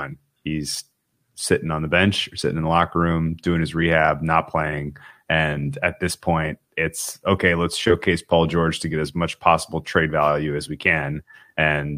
He's sitting on the bench or sitting in the locker room doing his rehab, not playing. And at this point, it's okay, let's showcase Paul George to get as much possible trade value as we can. And,